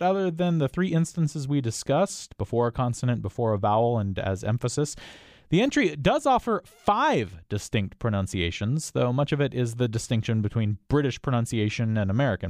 other than the three instances we discussed before a consonant, before a vowel, and as emphasis the entry does offer five distinct pronunciations, though much of it is the distinction between British pronunciation and American